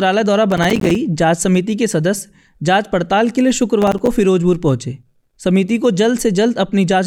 मंत्रालय द्वारा बनाई गई जांच समिति के सदस्य जांच पड़ताल के लिए शुक्रवार को फिरोजपुर पहुंचे समिति को जल्द से जल्द अपनी जांच